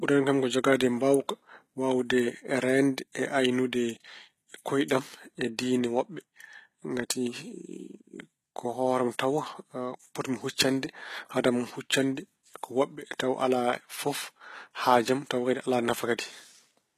Ɓurani kam ko jogaade mbaawka waawde reende e aynude kooyɗi am e diine woɓɓe. Ngati ko hoore am tawa potmi huccande hade am hoccude woɓɓe tawa alaa fof haaju am. Tawa kadi alaa nafa kadi.